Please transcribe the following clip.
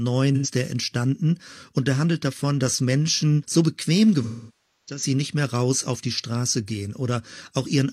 ist der entstanden und er handelt davon, dass Menschen so bequem sie nicht mehr raus auf die Straße gehen oder auch ihren